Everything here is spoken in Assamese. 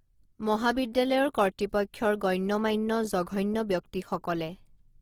মহাবিদ্যালয়ৰ কৰ্তৃপক্ষৰ গণ্য মান্য জঘন্য ব্যক্তি সকলে